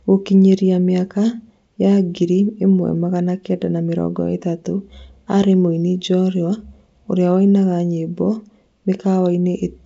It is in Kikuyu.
Gũkinyĩria mĩaka ya ngiri ĩmwe magana Kenda ma mĩrongo ĩtatũ, arĩ mũini njorua ũrĩa wainaga nyĩmbo mĩkawaini